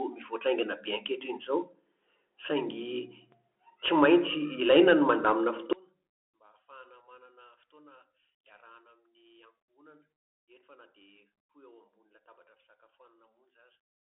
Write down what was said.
mivoatra haingana be ankehitriny izao. Saingy tsy maintsy ilaina ny mandamina fotoana mba hahafahana manana fotoana iarahana amin'ny ankohonana eny fa na dia ho eo ambony latabatra fisakafoanana monja aza.